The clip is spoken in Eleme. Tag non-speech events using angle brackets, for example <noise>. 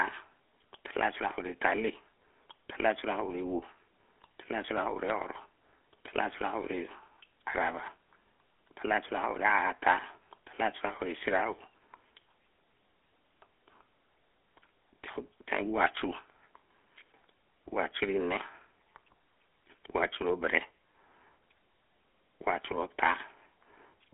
talla chu ore talle, talla chu ore ewo, tallachu ore oro, tallachu ore araba, talla chu ore atar, talla chu ore siraou, <hesitation> wachu, wa chu nne, wachu obere, wachu otar,